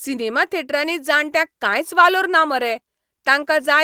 cinema थेटरांनी जाण्ट्यांक कांयच वालोर ना मरे, तांकां जाय